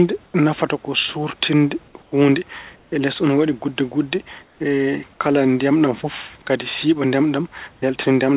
nafata ko suurtinde huunde. Les o ina waɗi gude gude. kalan ndiyam ɗam fof kadi siiɓa ndiyam, yaltina ndiyam